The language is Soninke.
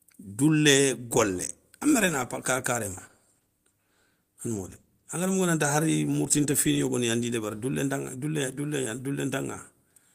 Doulé, golé a méréna karéma, anamougou dé angada mougou hari mourtinta fini yogoni andi ndébéri doulé nta ŋa